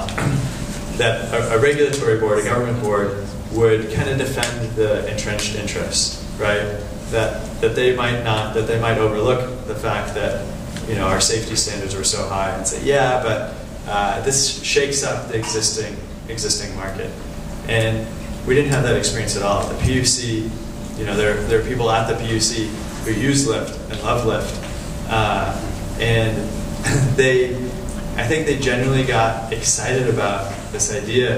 that a, a, regulatory board, a government board, would kind of defend the entrenched interests, right? That that they might not, that they might overlook the fact that you know our safety standards were so high and say, yeah, but uh, this shakes up the existing existing market, and we didn't have that experience at all. The PUC, you know, there there are people at the PUC who use Lyft and love Lyft. Uh, and they, I think they generally got excited about this idea